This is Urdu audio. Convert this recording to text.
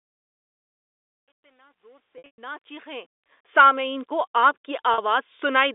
کے پیچھے اتنا زور سے نہ چیخیں۔ سامعین کو آپ کی آواز سنائی